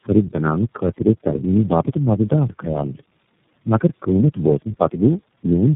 منفرد بناونہٕ خٲطرٕ ترمیمہٕ باپتھ مزٕ دار خیال، مگر قۭمتھ بوزنہٕ پتہٕ گوٚو میٛون